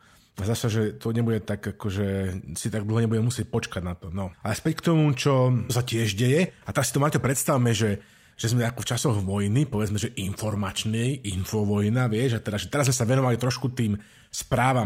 a zase, že to nebude tak, akože si tak dlho nebude musieť počkať na to. No. A späť k tomu, čo sa tiež deje, a teraz si to máte predstavme, že že sme ako v časoch vojny, povedzme, že informačnej, infovojna, vieš, a teraz, že teraz sme sa venovali trošku tým správam